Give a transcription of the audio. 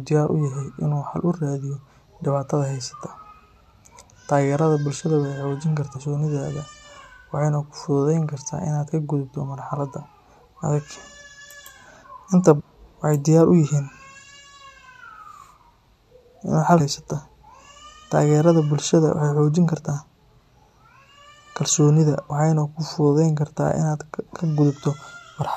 diyaar u yahay inuu xal u raadiyo dhibaatada haysata. Taageerada bulshada waxay xoojin kartaa kalsoonidaada, waxayna kuu fududayn kartaa inaad ka gudubto